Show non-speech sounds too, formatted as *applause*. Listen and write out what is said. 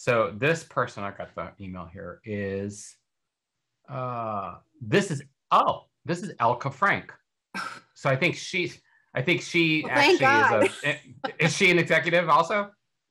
So this person, I got the email here. Is uh, this is oh this is Elke Frank. *laughs* So I think she's I think she well, actually is a, is she an executive also?